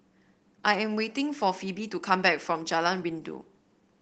I am waiting for Phebe to come back from Jalan Rindu